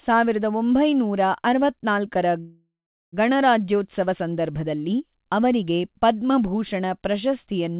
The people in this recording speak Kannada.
೧೯೬೪ರ ಗಣರಾಜ್ಯೋತ್ಸವ ಸಂದರ್ಭದಲ್ಲಿ ಅವರಿಗೆ ಪದ್ಮಭೂಷಣ ಪ್ರಶಸ್ತಿಯನ್ನು